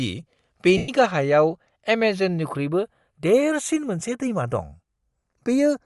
दि बेनि गाहायाव एमेजननिख्रुइबो देरसिन मोनसे दैमा दं। बेयो